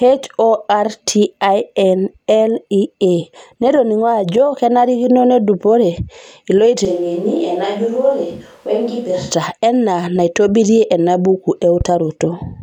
HORTINLEA netoning'o ajo kenarikino nedupare iloitengeni enajurore wenkipirta enaa naitobirie enabuku eutaroto.